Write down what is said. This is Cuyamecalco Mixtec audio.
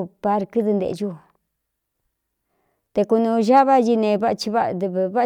kupar kɨ́dɨ ntēꞌcú u te kunūū ca vá i ne vái váꞌadɨv vá